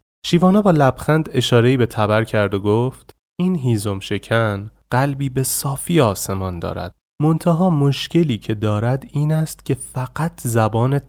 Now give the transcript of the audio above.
شیوانا با لبخند اشارهی به تبر کرد و گفت این هیزم شکن قلبی به صافی آسمان دارد. منتها مشکلی که دارد این است که فقط زبان